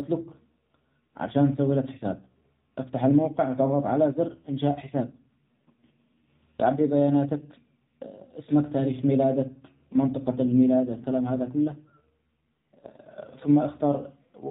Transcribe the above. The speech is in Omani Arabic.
لوك ، عشان تسويلك حساب أفتح الموقع أضغط علي زر إنشاء حساب تعبي بياناتك أسمك ، تاريخ ميلادك ،منقطة الميلاد ،الكلام هادا كله ثم اختار